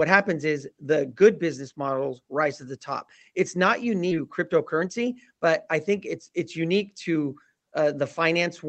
what happens is the good business models rise to the top. It's not unique to cryptocurrency, but I think it's it's unique to uh, the finance